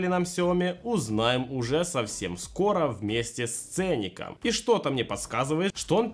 нам Xiaomi, узнаем уже уже совсем скоро вместе с ценником. И что-то мне подсказывает, что он